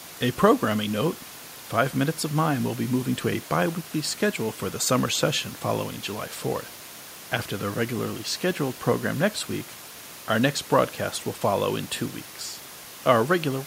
A programming note Five Minutes of Mime will be moving to a bi weekly schedule for the summer session following July 4th. After the regularly scheduled program next week, our next broadcast will follow in two weeks. Our regular